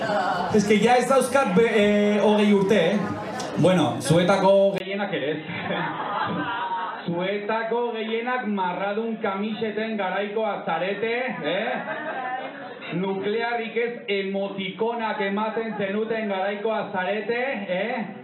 Ez que, ja ez dauzkat eh, hogei urte, eh? Bueno, zuetako gehienak ere ez. zuetako gehienak marradun kamiseten garaikoa zarete, eh? Nuklearrik ez emotikonak ematen zenuten garaikoa zarete, eh?